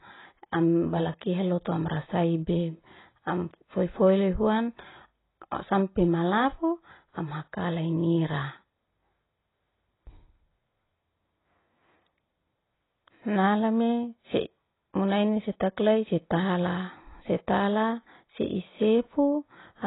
am balakehe lotu amra saibem, am foi- foi leu huan sampe malafu am hakalay nira. Nalame se munaini sitaklai sita hala, sita hala se'i sefu